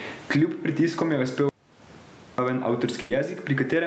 Kljub pritiskom je uspel prepoznaven avtorski jezik, pri katerem